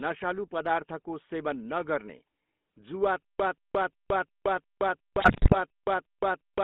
नशालु पदार्थको सेवन नगर्ने जुवातास